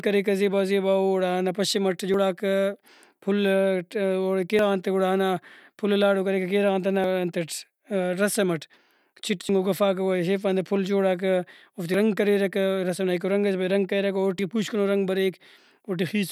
کریکہ زیبا زیباؤ اوڑا ہندا پشم اٹ جوڑاکہ پھل اٹ اوڑے کیرغان تے گڑاہندا پھل لاڑو کریکہ کیرغانتہ ہندا انتٹ رسم اٹ چِٹ چُنکو گوفاکہ گڑا شیفان پھل جوڑاکہ اوفتے رنگ کریرکہ رسم نا یکہ او رنگس بریک رنگ کریرکہ اوٹی پوشکنو رنگ بریک اوٹی خیسنو